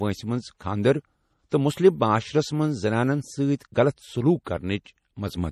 وٲنٛسہِ منٛز خانٛدَر تہٕ مُسلم معاشرَس منٛز زنانَن سۭتۍ غلط سلوک کرنِچ مذمت۔